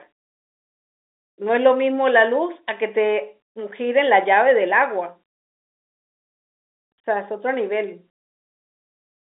No es lo mismo la luz a que te giren la llave del agua. O sea, es otro nivel,